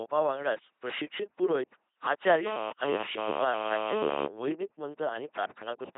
मुंडोवपावांगडाच प्रशिक्षीत पुरोयत, आचार्य आनी ऋषिकुमार हांचेवरवीं वैदिक मंत्र आनी प्रार्थना करतात.